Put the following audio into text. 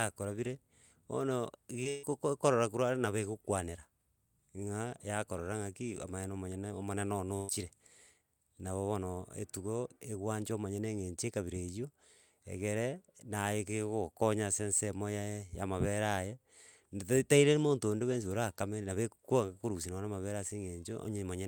yakorabire, bono iga ekokorora korwa ari nabo egokwanera ng'a yakorora ng'aki amaene omonene ono ochire, nabo bono etugo egwancha omonyene eng'encho ekabira eywo egere naye gegogokonya ase ensemo yaeee yamabere aye nintaitaire monto onde bwensi orakame nabo egokokwanga korusi nonye na amabere ase eng'encho onye monyene